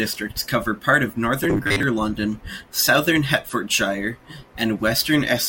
districts cover parts of northern Greater London, southern Hertfordshire and western